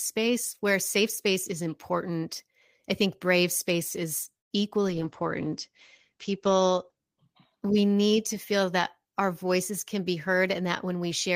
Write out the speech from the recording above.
space, where safe space is important. I think brave space is equally important people, we need to feel that our voices can be heard and that when we share